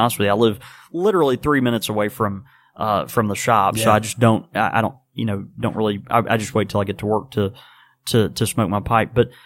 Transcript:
honest with you, I live literally three minutes away from uh, from the shop, yeah. so I just don't. I, I, don't. You know, don't really. I, I, just wait till I get to work to to to smoke my pipe. But